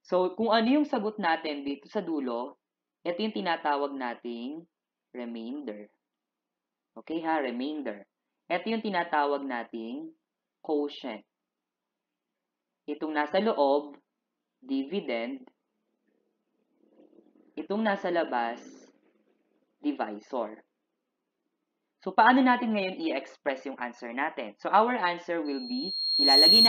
So, kung ano yung sagot natin dito sa dulo, ito yung tinatawag nating remainder. Okay ha, remainder. Ito yung tinatawag nating quotient itong nasa loob, dividend, itong nasa labas, divisor. So, paano natin ngayon i-express yung answer natin? So, our answer will be, ilalagay